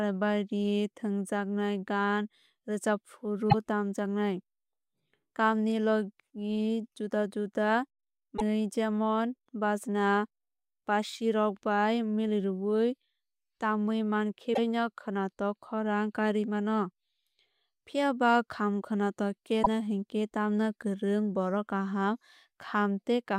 kailaibari thwngnai gaan rwchapfru tamjagnai. Kham ni logi juda juda manwui jemon bajna basi rok bai milirwui tamwui mankhe no kwnatok khorang kariui mano. Phiaba kham khwnatok khe tamna hinkhe tamna kwrung borok kaham kham tei